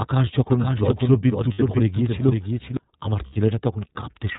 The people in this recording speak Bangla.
আকাশ যখন বজ্রবিদ্যুতে ভরে গিয়েছিল আমার ছেলেটা তখন কাঁপতে